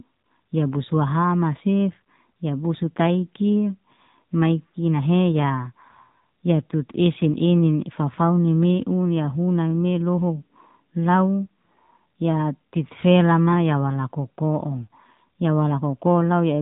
ya busua wahama sef, ya busu taiki mai kinahe ya- ya tu esen enin fau- fauni meun ya huna meloho law, ya tit fela maya ya wala koko'o, ya wala koko law ya